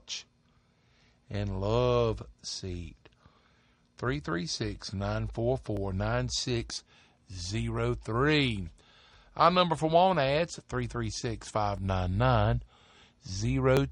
and love seat. 336 944 9603. 03. Our number for want ads, 336 599